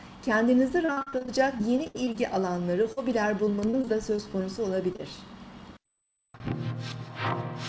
kendinizi rahatlatacak yeni ilgi alanları, hobiler bulmanız da söz konusu olabilir.